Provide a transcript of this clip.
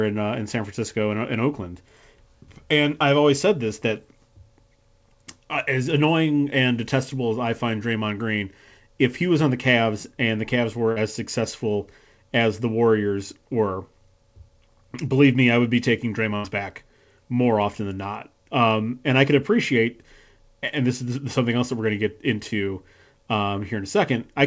in uh, in San Francisco and, uh, in Oakland. And I've always said this that uh, as annoying and detestable as I find Draymond Green, if he was on the Cavs and the Cavs were as successful as the Warriors were, believe me, I would be taking Draymond's back more often than not. Um, and I could appreciate, and this is something else that we're going to get into um, here in a second. I